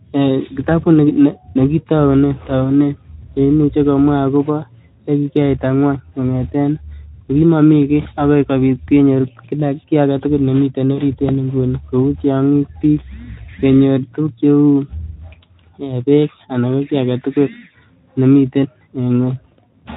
nekitaunee taunet neimuchi komwa agobo ang'wan kong'eten kogimamii kiiy agoi kobiit kenyor kiiy age tugul nemiten oriit en nguni kou tyong'iik, biik, kenyor tuguk cheu ee beek anan kiiy age tugul nemiten en ng'weny